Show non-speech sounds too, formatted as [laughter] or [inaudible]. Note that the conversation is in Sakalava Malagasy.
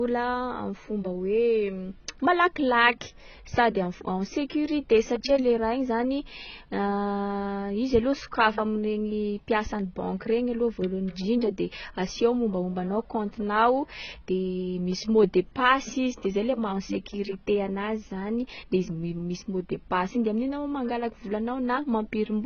am'fomba hoe [noise] malakilaky. Sady am’f- en sécurité, satria le raha igny zany [hesitation] izy aloha sokafa amin’regny mpiasan’ny banky regny aloha voalohany indrindra, de aseho mombamoba anao, kaontinao de misy mot de passe izy de zay le maha en sécurité anazy zany, le izy mi- misy mot de passe iny. De amin’iny enao mangalaky volanao na mampirim-bolanao.